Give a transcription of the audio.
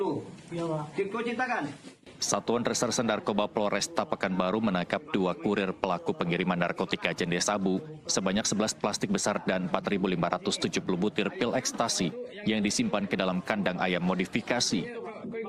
dulu. Iya, Pak. Kau cintakan? Satuan Reserse Narkoba Polresta Pekanbaru menangkap dua kurir pelaku pengiriman narkotika jenis sabu, sebanyak 11 plastik besar dan 4.570 butir pil ekstasi yang disimpan ke dalam kandang ayam modifikasi.